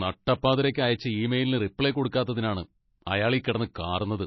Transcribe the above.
നട്ടപ്പാതിരക്ക് അയച്ച ഇമെയിലിന് റിപ്ലൈ കൊടുക്കാത്തതിനാണ് അയാളീ കിടന്ന് കാറുന്നത്.